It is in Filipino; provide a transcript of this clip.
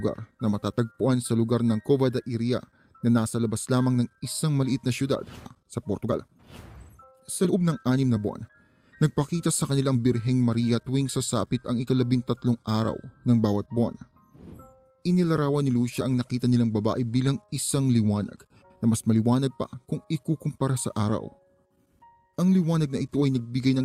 lugar na matatagpuan sa lugar ng Covada area na nasa labas lamang ng isang maliit na syudad sa Portugal. Sa loob ng anim na buwan, nagpakita sa kanilang Birheng Maria tuwing sasapit ang ikalabintatlong araw ng bawat buwan. Inilarawan ni Lucia ang nakita nilang babae bilang isang liwanag na mas maliwanag pa kung ikukumpara sa araw ang liwanag na ito ay nagbigay ng